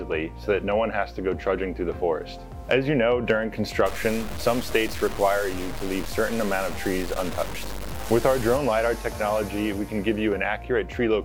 easily so that no one has to go trudging through the forest. As you know, during construction, some states require you to leave certain amount of trees untouched. With our drone LiDAR technology, we can give you an accurate tree